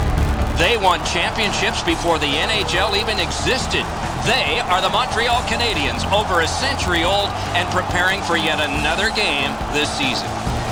before the NHL even existed. They are the Montreal Canadiens, over a century old and preparing for yet another game this season.